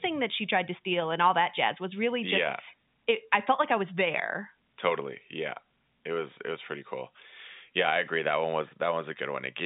thing that she tried to steal and all that jazz was really just yeah. it, I felt like I was there. Totally. Yeah. It was it was pretty cool. Yeah, I agree. That one was that was a good one. It gave